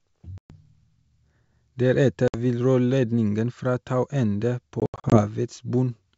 Deretter vil rørledningen fra Tau ende på havets bunn.